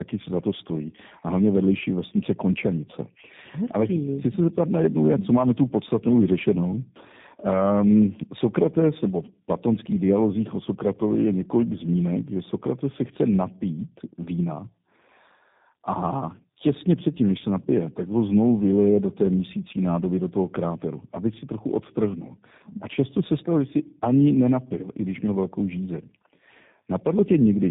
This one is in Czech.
taky si za to stojí. A hlavně vedlejší vesnice Končanice. Hezký. Ale chci se zeptat na jednu věc, co máme tu podstatnou vyřešenou. Um, Sokrates, nebo v platonských dialozích o Sokratovi je několik zmínek, že Sokrates se chce napít vína a těsně předtím, než se napije, tak ho znovu vyleje do té mísící nádoby, do toho kráteru, aby si trochu odtrhnul. A často se stalo, že si ani nenapil, i když měl velkou žízeň. Napadlo tě někdy,